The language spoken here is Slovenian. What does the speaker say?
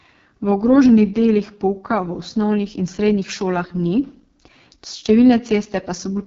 V ogroženih delih pouka v osnovnih in srednjih šolah ni, številne ceste pa so